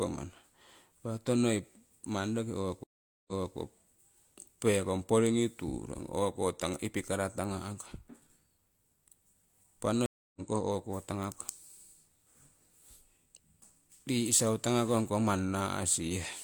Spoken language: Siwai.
manah impah ho koh noi mani rokii pekong poringii turu ohko tangakong ipikara tangakong impah noi ongkoh o'ko tangakong rii'sau tangakong manni naa'sihah